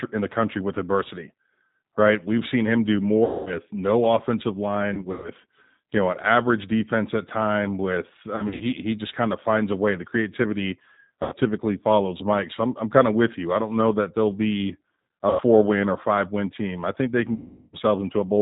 in the country with adversity. Right, we've seen him do more with no offensive line, with you know an average defense at time. With I mean, he he just kind of finds a way. The creativity typically follows Mike. So I'm I'm kind of with you. I don't know that they'll be a four win or five win team. I think they can themselves into a bowl